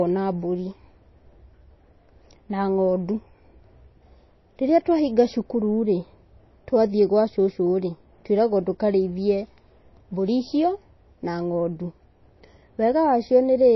na mbũri, na ngondu. Rĩrĩa twahinga cukuru-rĩ, twathiĩ gwa cucu-rĩ, twĩragwo tũkarĩithie mbũri icio, na ngondu. Wega wa cio nĩ